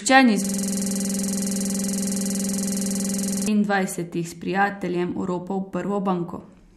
Odpuščen iz triindvajsetih s prijateljem oropal prvo banko.